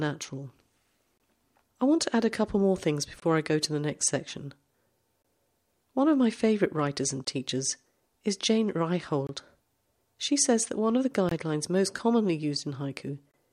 natural. I want to add a couple more things before I go to the next section. One of my favourite writers and teachers is Jane Reichhold. She says that one of the guidelines most commonly used in haiku